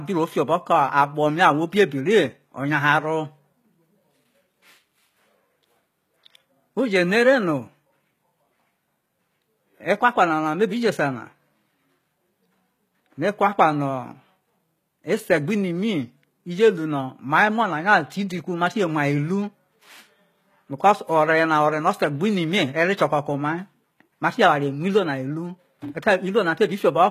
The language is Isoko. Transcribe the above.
bi ro fi obo̠ho̠ ke̠ akpo̠ mi awho biebi re ma sai nya haro uje no ere no ekwakwa nana me bi dhese̠ na yo̠ ekwakwa no̠ ese̠ gbeini mi aje lu no̠ mai emo̠ na a nyazi ti di ku no̠ mai emo na ma to̠ jo̠ mai elu. Because no̠ ore no ese gbi ini mi ere kioko ke oma, jo̠ muo iluo na elu iluo na ete̠ be fibo̠ho̠